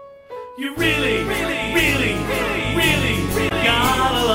You really, really, really, really, really, really gotta